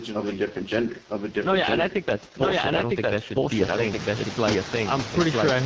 originally of a different gender. No, yeah, and I think that's bullshit. I don't think that should be a thing. It's like I'm pretty sure I